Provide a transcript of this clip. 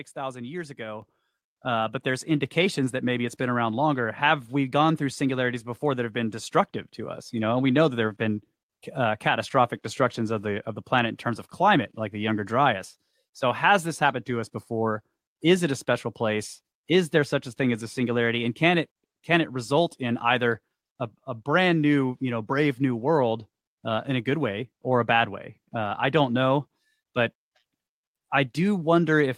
6,000 years ago, uh, but there's indications that maybe it's been around longer. Have we gone through singularities before that have been destructive to us? You know, and we know that there have been uh, catastrophic destructions of the of the planet in terms of climate, like the Younger Dryas. So has this happened to us before? Is it a special place? Is there such a thing as a singularity? And can it can it result in either a, a brand new, you know, brave new world uh, in a good way or a bad way. Uh, I don't know, but I do wonder if